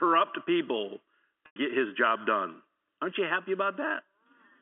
corrupt people get his job done. Aren't you happy about that?